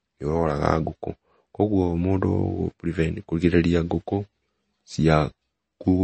nĩ ũroraga ngũkũ. Kũoguo mũndũ kũrigĩrĩria ngũkũ ciaku